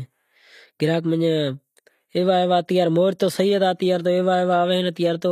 ایوا گراہک آویں کو